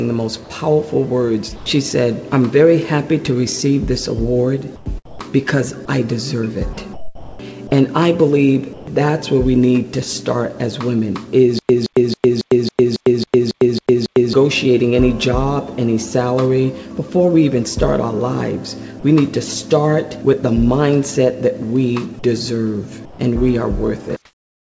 the most powerful words. She said, I'm very happy to receive this award because I deserve it. And I believe that's where we need to start as women is negotiating any job, any salary, before we even start our lives, we need to start with the mindset that we deserve and we are worth it.